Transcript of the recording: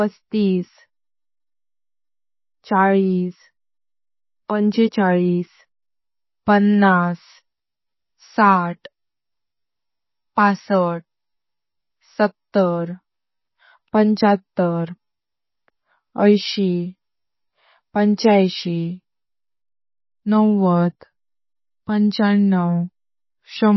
पस्तीस, चाळीस, पंचेचाळीस, पन्नास, साठ, पासष्ठ, सत्तर, पंचत्तर, ऐंशी, पाण्इंशी, नव्वद, पंच्याणव,